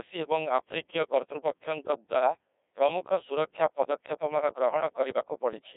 ଏବଂ ଆଫ୍ରିକୀୟ କର୍ତ୍ତୃପକ୍ଷଙ୍କ ଦ୍ୱାରା ପ୍ରମୁଖ ସୁରକ୍ଷା ପଦକ୍ଷେପମାନ ଗ୍ରହଣ କରିବାକୁ ପଡ଼ିଛି ।